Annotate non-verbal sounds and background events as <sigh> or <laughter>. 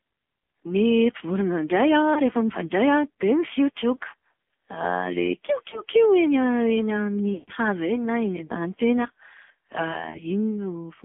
<hesitation> Ny vorona indray an, rehefa mifandray an, dia misiotsioka. <hesitation> Ilay kio kio eny a- eny amin'ny hazo eny an, na eny an-danitra eny an, iny no